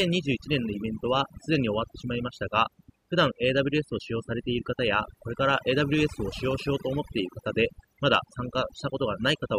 2021年のイベントはすでに終わってしまいましたが、普段 AWS を使用されている方や、これから AWS を使用しようと思っている方で、まだ参加したことがない方